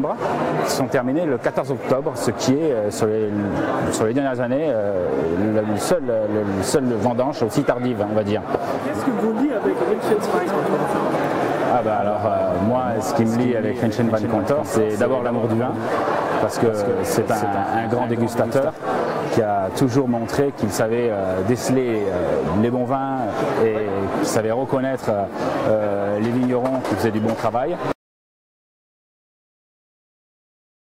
qui sont terminées le 14 octobre, ce qui est euh, sur, les, dernières années euh, le, seul, vendange aussi tardive, on va dire. Qu'est-ce que vous liez avec Contor ah bah alors euh, moi ce qui me lie avec Henschen Van Contor c'est d'abord l'amour du vin parce que c'est un, grand dégustateur qui a toujours montré qu'il savait euh, déceler euh, les bons vins et qu'il savait reconnaître les vignerons qui faisaient du bon travail.